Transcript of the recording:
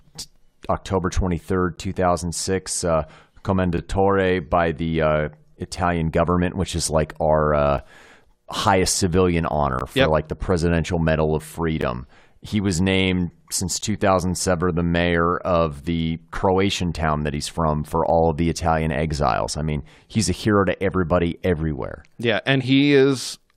October 23rd, 2006, uh, Commendatore by the uh, Italian government, which is like our uh, highest civilian honor for yep. like the Presidential Medal of Freedom. He was named since 2007 the mayor of the Croatian town that he's from for all of the Italian exiles. I mean, he's a hero to everybody everywhere. Yeah, and he is